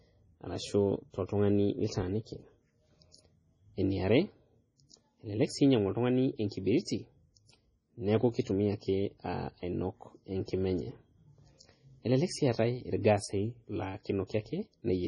arashu toltung'ani litaaniki. Eniare elelek sii enyang'u oltung'ani enkibiriti neaku keitumia ake ainok enikima enye. Elelek sii eatai ilgaasi laakeinoki ake